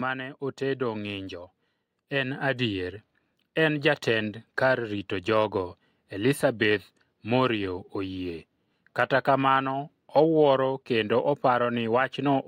mane otedo ng'injo, en adier, en jatend kar rito jogo Elisabeth Moreau oyie, kata kamano owuoro kendo oparo ni wachno